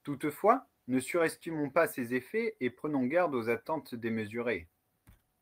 Toutefois, ne surestimons pas ses effets et prenons garde aux attentes démesurées.